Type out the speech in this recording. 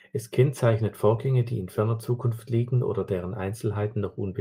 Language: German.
Es kennzeichnet Vorgänge, die in ferner Zukunft liegen oder deren Einzelheiten noch